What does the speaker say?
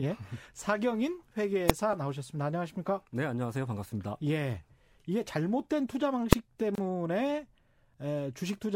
예. 사경인 회계사 나오셨습니다. 안녕하십니까? 네, 안녕하세요. 반갑습니다. 예. 이게 잘못된 투자 방식 때문에 에, 주식